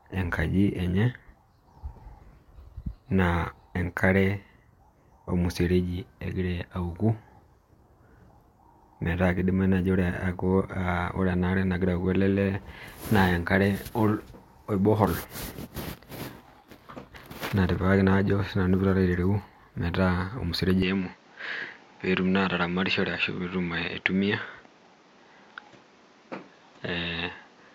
enkaji enye naa enkare ormuseregi egira aoku metaa kidimayu